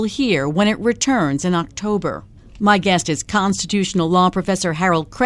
hear when it returns in October. My guest is constitutional law professor Harold